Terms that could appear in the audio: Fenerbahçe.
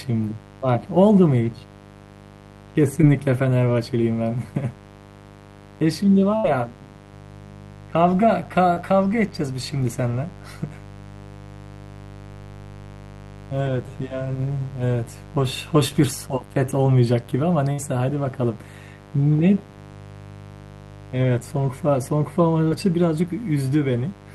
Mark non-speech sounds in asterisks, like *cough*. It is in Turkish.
şimdi. Bak oldu mu hiç? Kesinlikle Fenerbahçeliyim ben. *laughs* E şimdi var ya kavga ka- kavga edeceğiz biz şimdi seninle. Evet yani evet hoş hoş bir sohbet olmayacak gibi ama neyse hadi bakalım. Ne? Evet son kupa son kupa maçı birazcık üzdü beni.